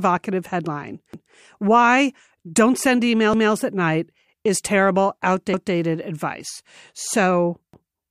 provocative headline Why Don't Send Emails at Night is Terrible, Outdated Advice. So,